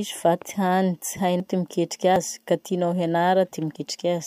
Misy va ty hany tsy hainao ty miketriky azy ka tianao hianara ty miketriky azy?